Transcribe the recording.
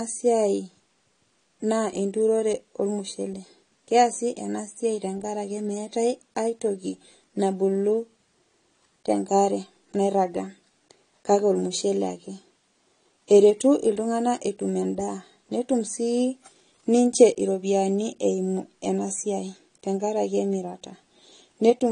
siai naa enturore olmushele. Keesi ena siai tenkaraki meetai aitoki tenkare nairaga kake olmushele ake. Eretu iltunganak peetum endaa, netum siininje iropiyiani eumu ena siai, tenkaraki emirata. Netum